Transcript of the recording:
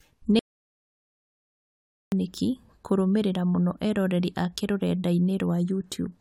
Nĩkĩ Mwanĩki kũrũmĩrĩra mũno eroreri ake rũrenda-inĩ rwa youtube